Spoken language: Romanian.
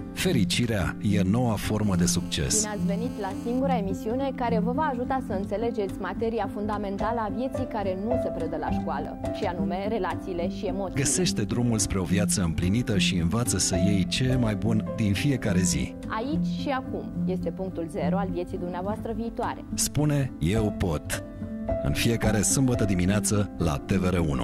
Fericirea e noua formă de succes. Bine ați venit la singura emisiune care vă va ajuta să înțelegeți materia fundamentală a vieții care nu se predă la școală, și anume relațiile și emoții. Găsește drumul spre o viață împlinită și învață să iei ce e mai bun din fiecare zi. Aici și acum este punctul zero al vieții dumneavoastră viitoare. Spune, eu pot. În fiecare sâmbătă dimineață la TVR1.